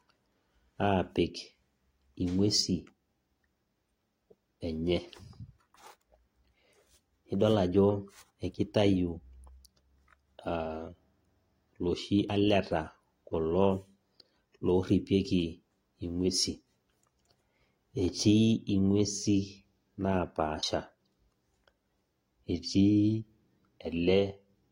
apik ing'uesi enye. Idol ajo ekitayu loshi aleta kulo lorripieki ing'uesi. Etii ing'uesi napaasha. Etii ele